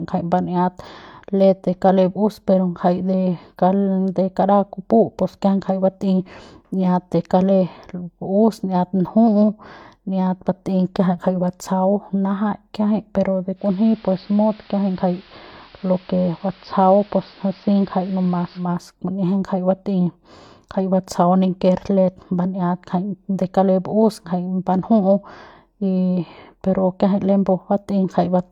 ngajay mban'iat let de kale b'us pero ngajay de kara kupu pus kiajay ngajay bat'ey n'iat de kale b'us n'iat nju'u n'iat kiajay bat'ey jay batsajau najaik kiajay pero de kaung kunji pus mut kiajay lo que batsajau pos a si kjay no mas ngajay bat'ey ngajay batsajau ninker let mban'iat kjay de cale ba'us ngajay banju y pero kiajay lembu bat'ey kjay